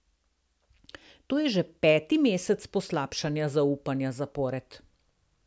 To je že peti mesec poslabšanja zaupanja zapored.